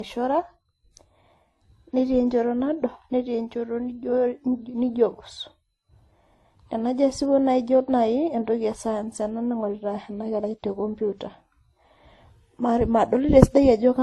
naishora, netii enchoto nado, netii enchoto nijo pus. Enajo asipu naijo nai entoki e science ena naing'orita enakerai te computer. Madolita esidai ajo